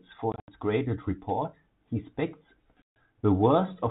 for his graded report, he expects the worst of